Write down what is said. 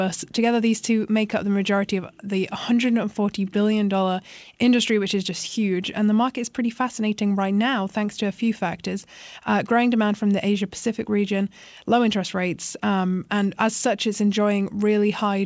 Airbus. Together, these two make up the majority of the 140 billion dollar industry, which is just huge. And the market is pretty fascinating right now, thanks to a few factors: uh, growing demand from the Asia Pacific region, low interest rates, um, and as such, it's enjoying really high